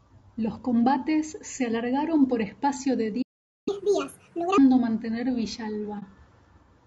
Los combates se alargaron por espacio de diez días, logrando mantener Villalba.